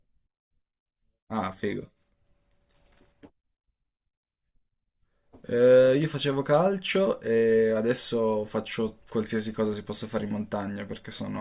Ah, figo. Eh, io facevo calcio e adesso faccio qualsiasi cosa si possa fare in montagna perché sono